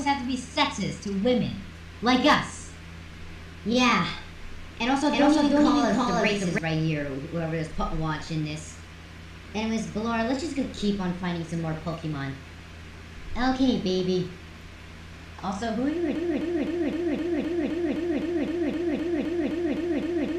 have to be sexist to women. Like us. Yeah. And also, don't even call us the races right here, whoever is watching this. Anyways, Ballora, let's just go keep on finding some more Pokemon. Okay, baby. Also, who you were